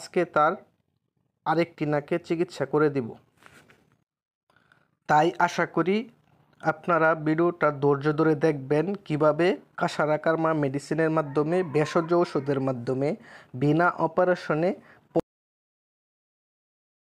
আজকে তার আরেকটি নাকে চিকিৎসা করে দিব তাই আশা করি আপনারা ভিডিওটা ধৈর্য ধরে দেখবেন কিভাবে কাসারাকারমা মেডিসিনের মাধ্যমে ভেষজ ওষুধের মাধ্যমে বিনা অপারেশনে